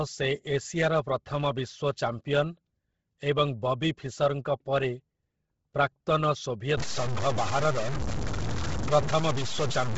ସେ ଏସିଆର ପ୍ରଥମ ବିଶ୍ୱ ଚାମ୍ପିଅନ୍ ଏବଂ ବବି ଫିସର୍‌ଙ୍କ ପରେ ପ୍ରାକ୍ତନ ସୋଭିଏତ୍ ସଂଘ ବାହାରର ପ୍ରଥମ ବିଶ୍ୱ ଚାମ୍ପିଅନ୍